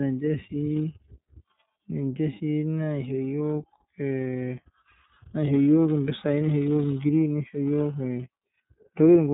ninche sii naisho iyiok mpisai nishoo nkiri nishoo ntokitin